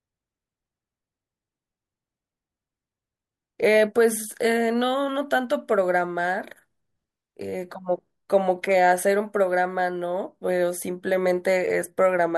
eh, pues eh, no, no tanto programar, eh, como, como que hacer un programa no, pero simplemente es programar